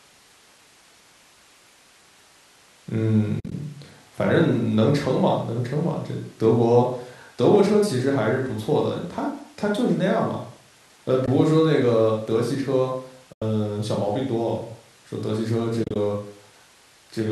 嗯，反正能撑嘛，能撑嘛。这德国德国车其实还是不错的，它它就是那样嘛。呃，不过说那个德系车，嗯、小毛病多哦。说德系车这个这